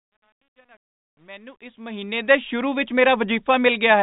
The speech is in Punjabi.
ਹੈਰਾਨੀਜਨਕ! ਮੈਨੂੰ ਇਸ ਮਹੀਨੇ ਦੇ ਸ਼ੁਰੂ ਵਿੱਚ ਮੇਰਾ ਵਜ਼ੀਫ਼ਾ ਮਿਲ ਗਿਆ